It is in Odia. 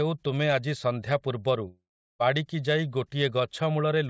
ହେଉ ତୁମେ ଆଜି ସଂନ୍ଧ୍ୟା ପୂର୍ବରୁ ବାଡ଼ିକି ଯାଇ ଗୋଟିଏ ଗଛ ମୂଳରେ